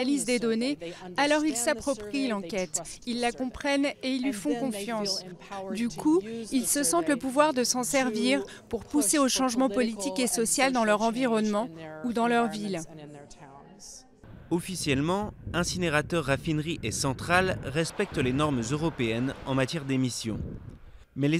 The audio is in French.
l'analyse des données, alors ils s'approprient l'enquête, ils la comprennent et ils lui font confiance. Du coup, ils se sentent le pouvoir de s'en servir pour pousser au changement politique et social dans leur environnement ou dans leur ville. Officiellement, incinérateurs, raffineries et centrales respectent les normes européennes en matière d'émissions. Mais les